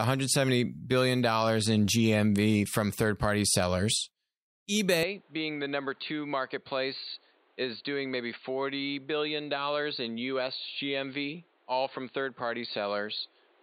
170 billion dollars in GMV from third-party sellers, eBay being the number 2 marketplace is doing maybe 40 billion dollars in US GMV all from third-party sellers.